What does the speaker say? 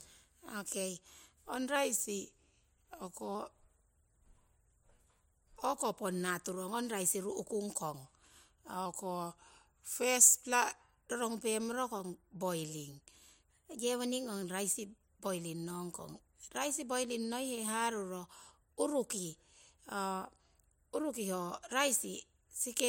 Okei ong raisi o'ko ponna tukong ong ru'kung kong, o'ko tumikawa' rorongumpenong poiring, yewoning ong raisi poiring ngongkong. Raisi poiring noihe haruro uruki ho raisi. sike